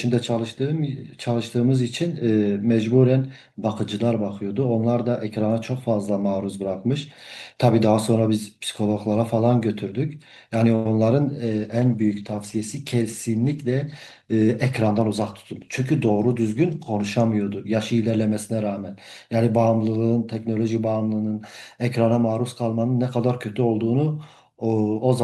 eşimde çalıştığım çalıştığımız için e, mecburen bakıcılar bakıyordu. Onlar da ekrana çok fazla maruz bırakmış. Tabii daha sonra biz psikologlara falan götürdük. Yani onların e, en büyük tavsiyesi kesinlikle e, ekrandan uzak tutun. Çünkü doğru düzgün konuşamıyordu yaşı ilerlemesine rağmen. Yani bağımlılığın, teknoloji bağımlılığının ekrana maruz kalmanın ne kadar kötü olduğunu o, o